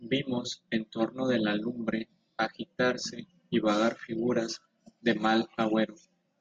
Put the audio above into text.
vimos en torno de la lumbre agitarse y vagar figuras de mal agüero: